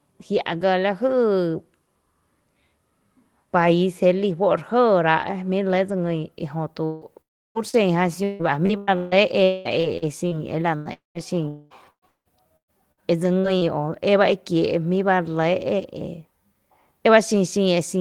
jia’ gá la jy país jé re lí juó’ re jɇɇ rá’ jmí’ re lé dse ngin i jötuu kúro’ xen jan xiüü eja’ jmí’ ba re e e xin e la ne ebaxin edse ngín o eba ekiee’ jmíba re lé e e eba xin xin e xin